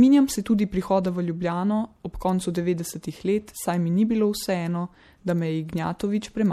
Spominjam se tudi prihoda v Ljubljano ob koncu devetdesetih let, saj mi ni bilo vseeno, da me je Ignjatovič